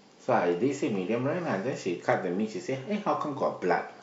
so I did say medium rare then she cut the meat she said eh how come got blood